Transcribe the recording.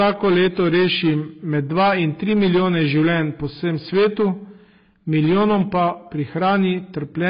vsako leto reši med dva in tri milijone življenj po vsem svetu, milijonom pa prihrani trpljenje